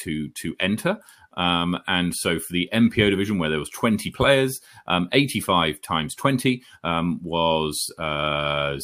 to to enter um, and so for the MPO division, where there was 20 players, um, 85 times 20 um, was uh,